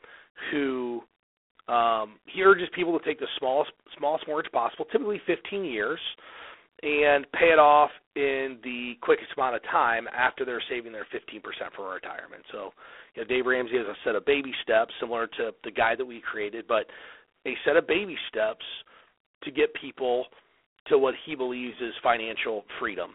who um, he urges people to take the smallest smallest mortgage possible, typically 15 years and pay it off in the quickest amount of time after they're saving their 15% for retirement. So, you know, Dave Ramsey has a set of baby steps similar to the guide that we created, but a set of baby steps to get people to what he believes is financial freedom.